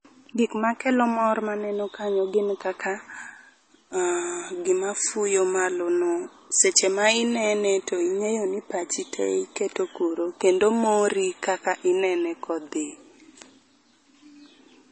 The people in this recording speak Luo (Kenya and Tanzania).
Gik makelo mor maneno kanyo gin kaka gima fuyo malo no, seche ma inene to ing'eyo ni pachi te iketo kuro. Kendo mori kaka inene kodhi.